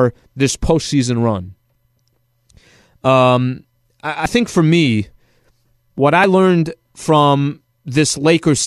this postseason run? Um, I, I think for me, what I learned from this Lakers